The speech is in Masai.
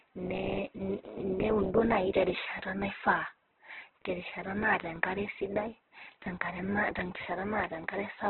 niiun naaji terishata naifaa. terishata naata esidai. terishata naata enkare